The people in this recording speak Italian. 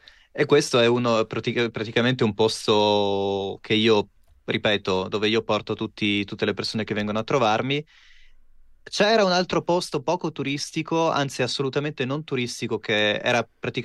E questo è uno, praticamente un posto che io, ripeto, dove io porto tutti, tutte le persone che vengono a trovarmi. C'era un altro posto poco turistico, anzi assolutamente non turistico, che era praticamente